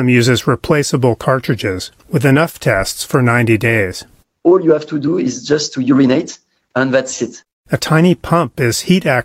uses replaceable cartridges with enough tests for 90 days. All you have to do is just to urinate, and that's it. A tiny pump is heat